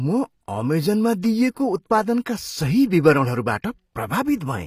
म अमेजनमा दिइएको उत्पादनका सही विवरणहरूबाट प्रभावित भएँ।